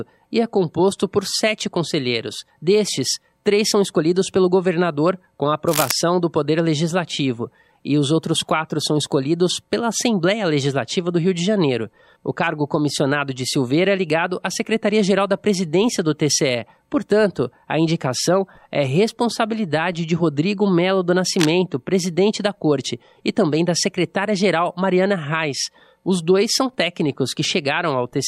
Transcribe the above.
e é composto por sete conselheiros. Destes, três são escolhidos pelo governador com a aprovação do Poder Legislativo e os outros quatro são escolhidos pela Assembleia Legislativa do Rio de Janeiro. O cargo comissionado de Silveira é ligado à Secretaria-Geral da Presidência do TCE. Portanto, a indicação é responsabilidade de Rodrigo Melo do Nascimento, presidente da Corte, e também da secretária-geral Mariana Reis. Os dois são técnicos que chegaram ao